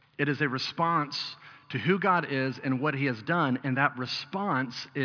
It is a response to who God is and what He has done, and that response